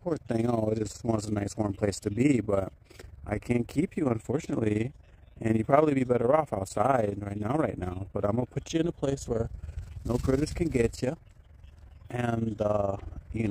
poor thing, oh, it just wants a nice warm place to be, but I can't keep you, unfortunately. And you probably be better off outside right now, right now. But I'm gonna put you in a place where no critters can get you, and uh, you